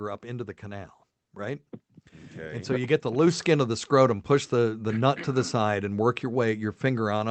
up into the canal, right? Okay. And so you get the loose skin of the scrotum, push the, the nut to the side, and work your way your finger on